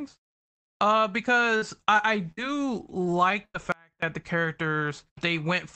Uh, because I, I do like the fact that the characters they went